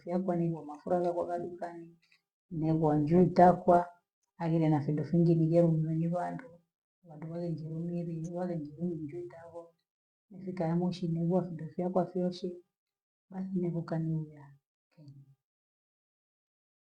fya kwani woma floro hapa dukani, ningwa njutaka, haile mafundi funzi nigeni niunge bhando, lando injilingelingi lavo injili injutabho, ifu kaangwa shinilie funde fyako fyoche, basi nikamuiya keni.